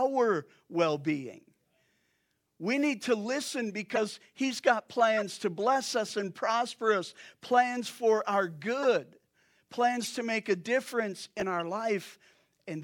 our well being. We need to listen because He's got plans to bless us and prosper us, plans for our good, plans to make a difference in our life. And